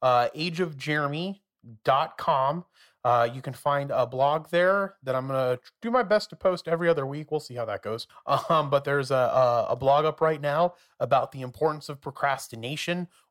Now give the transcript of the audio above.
uh, ageofjeremy.com. Uh, you can find a blog there that I'm going to do my best to post every other week. We'll see how that goes. Um, but there's a, a, a, blog up right now about the importance of procrastination,